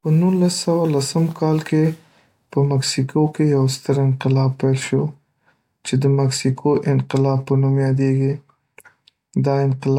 په نولس سوه لسم کال کې په مکسیکو کې یو ستر انقلاب پیل شو چې د مکسیکو انقلاب په نوم یادیږي. دا انقلاب